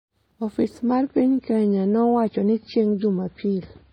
Ofis mar piny Kenya nowacho ni chieng’ Jumapil